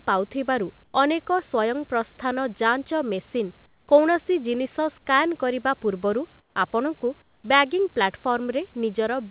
ପାଉଥିବାରୁ, ଅନେକ ସ୍ଵୟଂପ୍ରସ୍ଥାନ ଯାଞ୍ଚ ମେସିନ୍ କୌଣସି ଜିନିଷ ସ୍କାନ୍‌ କରିବା ପୂର୍ବରୁ ଆପଣଙ୍କୁ ବ୍ୟାଗିଂ ପ୍ଲାଟଫର୍ମରେ ନିଜର